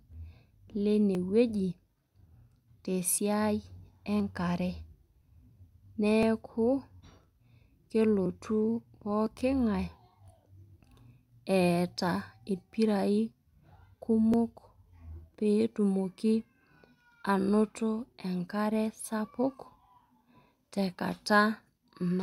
lenewueji tesiaia enkarebneaku kelotu pooki ngae eeta irpirai kumok petumoki ainoto enkare sapuk tenkata